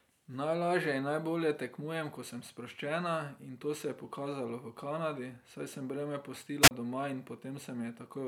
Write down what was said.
Najlažje in najbolje tekmujem, ko sem sproščena, in to se je pokazalo v Kanadi, saj sem breme pustila doma in potem se mi je takoj